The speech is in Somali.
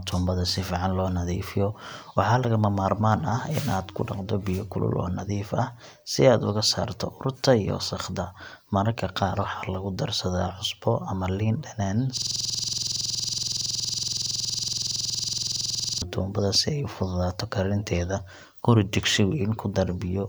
matumbada si fiican loo nadiifiyo. Waxa lagama maarmaan ah in aad ku dhaqdo biyo kulul oo nadiif ah si aad uga saarto urta iyo wasakhda. Mararka qaar waxaa lagu darsadaa cusbo ama liin dhanaan matumbada si ay u fududaato karinteeda. Ku rid digsi weyn, ku dar biyo,